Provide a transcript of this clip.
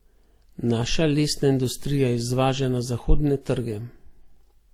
Naša lesna industrija izvaža na zahodne trge.